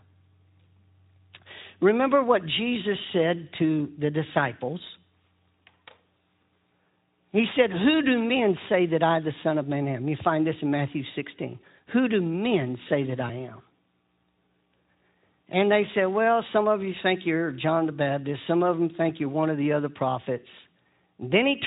Remember what Jesus said to the disciples? He said, Who do men say that I, the Son of Man, am? You find this in Matthew 16. Who do men say that I am? And they said, Well, some of you think you're John the Baptist, some of them think you're one of the other prophets. And then he